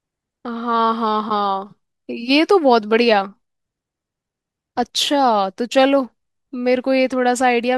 हाँ हाँ हाँ ये तो बहुत बढ़िया अच्छा तो चलो मेरे को ये थोड़ा सा आइडिया